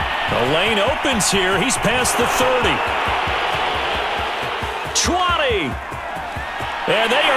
The lane opens here. He's past the 30. 20. And they are